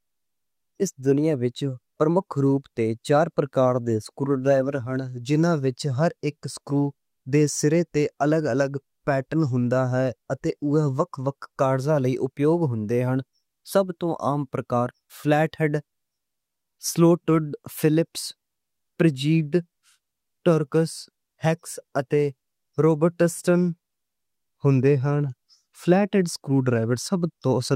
اِس دُنیا وِچ وکھ وکھ پرکار دے سکرو ڈرائیور ہن، جِنہاں وِچ ہر اِک سکرو دے سِرے تے الگ الگ پیٹن ہوندا ہے۔ اتے اوہ وکھ وکھ کارجا لئی اُپیوگ ہوندے ہن۔ سب توں عام پرکار فلیٹ ہیڈ، سلوٹڈ، فلپس، پوزی ڈرائیو، ٹارکس، ہیکس اتے رابرٹسن ہوندے ہن۔ فلیٹ ہیڈ سکرو ڈرائیور سب توں